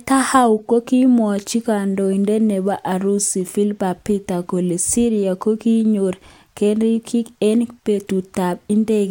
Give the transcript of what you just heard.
Netanyau kokimwochi kondoidet nebo Urusi Vladimir Peter kole Syria kokiyoche kenerekyi eng kabutetab idegeit